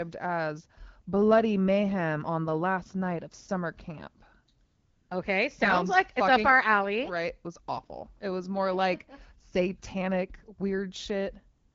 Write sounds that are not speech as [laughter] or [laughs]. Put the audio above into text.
as bloody mayhem on the last night of summer camp. Okay, sounds, sounds like it's up our alley. Right, it was awful. It was more like [laughs] satanic weird shit.